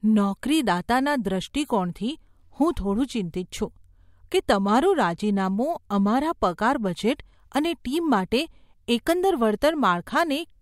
નોકરીદાતાના દૃષ્ટિકોણથી, હું થોડું ચિંતિત છું કે તમારું રાજીનામું અમારા પગાર બજેટ અને ટીમ માટે એકંદર વળતર માળખાને